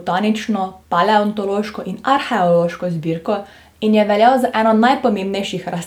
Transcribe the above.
botanično, paleontološko in arheološko zbirko in je veljal za eno najpomembnejših